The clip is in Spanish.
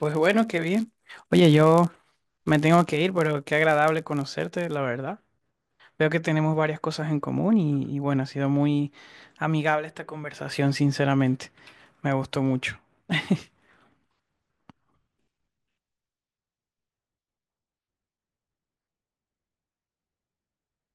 pues bueno, qué bien. Oye, yo me tengo que ir, pero qué agradable conocerte, la verdad. Veo que tenemos varias cosas en común y, y bueno, ha sido muy amigable esta conversación, sinceramente. Me gustó mucho.